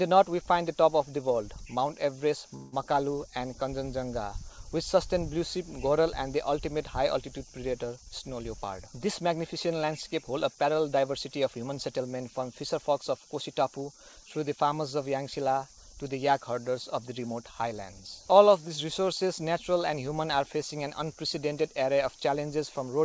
the north we find the top of the world, Mount Everest, Makalu and Kanchenjunga, which sustain blue sheep, goral and the ultimate high altitude predator snow leopard. This magnificent landscape holds a parallel diversity of human settlement from fisher folks of Koshi Tappu through the farmers of Yangshila to the yak herders of the remote highlands. All of these resources, natural and human, are facing an unprecedented array of challenges from road